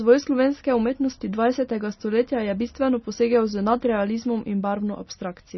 razvoj slovenske umetnosti dvajsetega stoletja je bistveno posegel z nadrealizmom in barvno abstrakcijo.